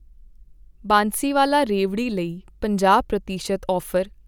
ਬਾਂਸੀਵਾਲਾ ਰੇਵਡੀ ਲਈ ਪੰਜਾਹ ਪ੍ਰਤੀਸ਼ਤ ਔਫ਼ਰ